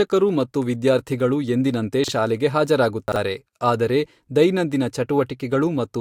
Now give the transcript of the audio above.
ಶಿಕ್ಷಕರು ಮತ್ತು ವಿದ್ಯಾರ್ಥಿಗಳು ಎಂದಿನಂತೆ ಶಾಲೆಗೆ ಹಾಜರಾಗುತ್ತಾರೆ, ಆದರೆ ದೈನಂದಿನ ಚಟುವಟಿಕೆಗಳು ಮತ್ತು